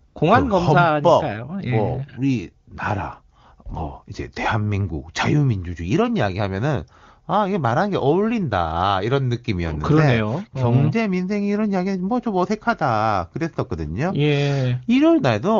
공안 검사니까요. 그 법 뭐 예. 뭐 우리 나라 뭐 이제 대한민국 자유민주주의 이런 이야기 하면은 아, 이게 말하는 게 어울린다. 이런 느낌이었는데. 그러네요. 경제, 어. 민생 이런 이야기는 뭐좀 어색하다. 그랬었거든요. 예. 일요일 날도